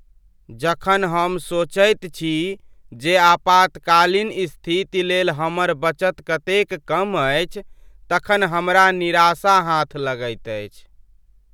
जखन हम सोचैत छी जे आपातकालीन स्थिति लेल हमर बचत कतेक कम अछि तखन हमरा निराशा हाथ लगैत अछि।